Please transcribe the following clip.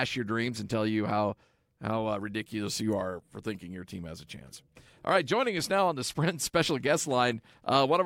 your dreams and tell you how how uh, ridiculous you are for thinking your team has a chance. All right, joining us now on the Sprint special guest line, uh, one of